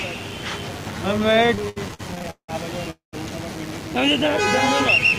रुकिए मैम